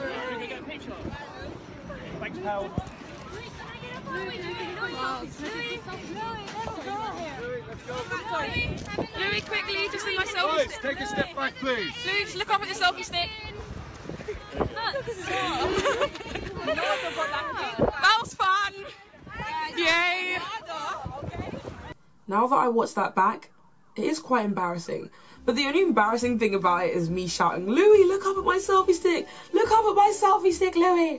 Thanks, pal. Louis, quickly, just in my selfie stick. Louis, take a step back, please. Louis, look up at your selfie stick that was fun! Yay! Now that I watched that back, it is quite embarrassing. But the only embarrassing thing about it is me shouting, Louis, look up at my selfie stick! Look up at my selfie stick, Louis!